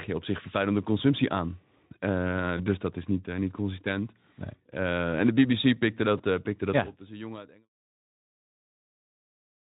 je op zich vervuilende consumptie aan. Eh, dus dat is niet, eh, niet consistent. Nee. Eh, en de BBC pikte dat, pikte dat op. Dus een jongen uit Engeland met wie ik veel werk, die, die werd